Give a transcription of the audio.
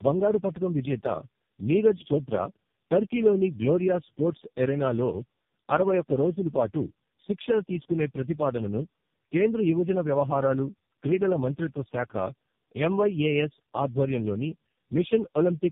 బంగారు పతకం విజేత నీరజ్ చోప్రా టర్కీలోని గ్లోరియా స్పోర్ట్స్ ఎరీనాలో అరవై ఒక్క రోజుల పాటు శిక్షణ తీసుకునే ప్రతిపాదనను కేంద్ర యువజన వ్యవహారాలు, క్రీడల మంత్రిత్వ శాఖ ఎంవైఏఎస్ ఆధ్వర్యంలోని మిషన్ ఒలింపిక్